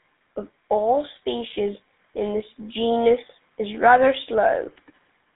of all species in this genus is rather slow.